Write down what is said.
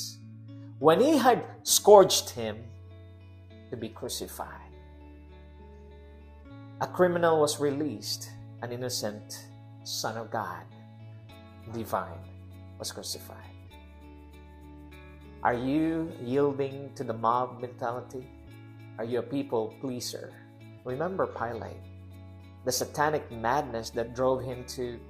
When he had scourged him to be crucified, a criminal was released, an innocent Son of God, divine, was crucified. Are you yielding to the mob mentality? Are you a people pleaser? Remember Pilate, the satanic madness that drove him to